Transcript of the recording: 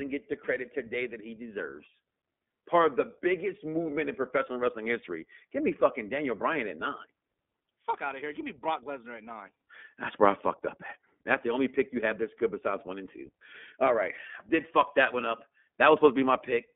get the credit today that he deserves. Part of the biggest movement in professional wrestling history. Give me fucking Daniel Bryan at nine. Fuck out of here. Give me Brock Lesnar at nine. That's where I fucked up at. That's the only pick you have this good besides one and two. All right. I did fuck that one up. That was supposed to be my pick.